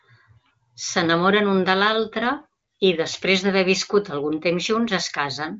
S'enamoren un de l'altre, i, després d'haver viscut algun temps junts, es casen.